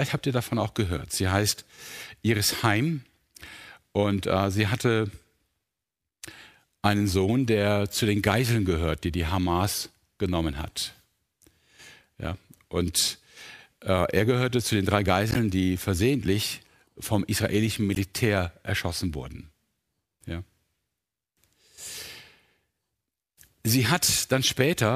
habt ihr davon auch gehört. Sie heißt Iris Heim. Und äh, sie hatte einen Sohn, der zu den Geiseln gehört, die die Hamas genommen hat. Ja, und äh, er gehörte zu den drei Geiseln, die versehentlich vom israelischen Militär erschossen wurden. Ja. Sie hat dann später